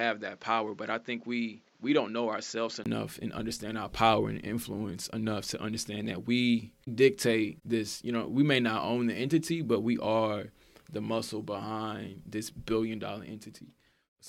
have that power. But I think we we don't know ourselves enough and understand our power and influence enough to understand that we dictate this. You know, we may not own the entity, but we are the muscle behind this billion dollar entity.